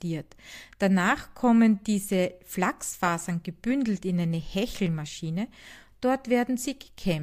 sortiert. Danach kommen diese Flachsfasern gebündelt in eine Hechelmaschine. Dort werden sie gekämmt.